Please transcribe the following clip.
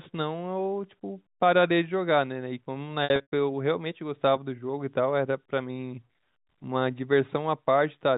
senão eu, tipo, pararia de jogar, né? E como na época eu realmente gostava do jogo e tal, era pra mim uma diversão à parte estar